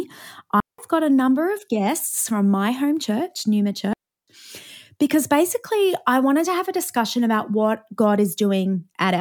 I've got a number of guests from my home church, Numa Church, because basically I wanted to have a discussion about what God is doing at